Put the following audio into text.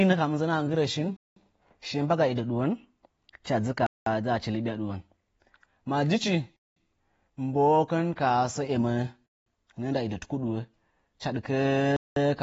nə kam ɨnzɨnəa nggɨrə shin hɨcha dzɨka haa dzaacha liɓya ɗuwon. Ma jichi, mbo'əəkən ka ha sə eməə, nə'ə nda idə tuku ɗuwo, hɨcha ɗikəə